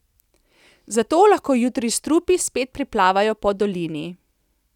Zato lahko jutri strupi spet priplavajo po dolini.